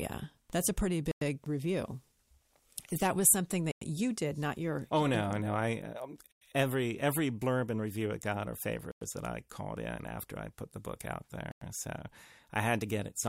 That's a pretty big review that was something that you did, not your. Oh no, no! I um, every every blurb and review it got or favors that I called in after I put the book out there. So I had to get it